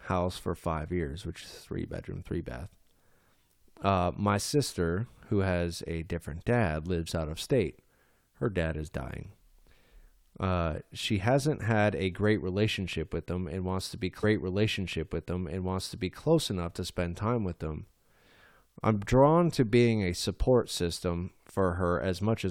house for five years, which is three bedroom, three bath. Uh, my sister, who has a different dad, lives out of state. Her dad is dying uh, she hasn't had a great relationship with them and wants to be close enough to spend time with them. I'm drawn to being a support system for her as much as